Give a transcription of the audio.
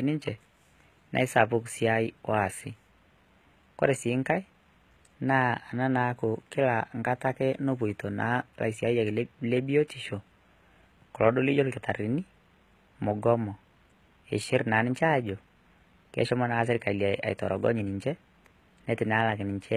ninche na esapuk sii esiaai oasi, kore sii enkae naa ena naaku kila nkata ake nepoito naa lesiayak le biotisho kulo duo lijo lkitarini mugomo eishirr naa ninche aajo keshomo na sirkali aitoroogny ninche neitu naa elak ninche